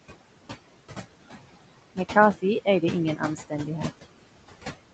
McCarthy eide ingen anstendighet.